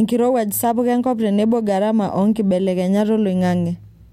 Enkirowuaj sapuk enkop tenebo garama oo nkibelekenyat oloing'ang'e.